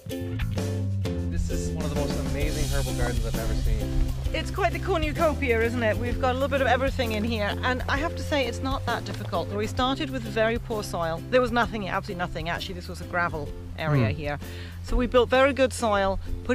gardens I've ever seen. It's quite the cornucopia, isn't it? We've got a little bit of everything in here, and I have to say it's not that difficult. We started with very poor soil. There was nothing, absolutely nothing. Actually, this was a gravel area mm. here. So we built very good soil, put